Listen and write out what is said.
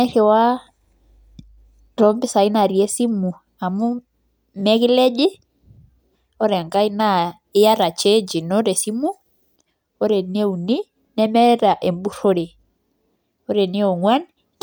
tenairriwaa toompisaai naatii esimu amu mekilej ore enkae naa iata change ino tesimu ore eneiuni nemeeta empurrore ore eningwan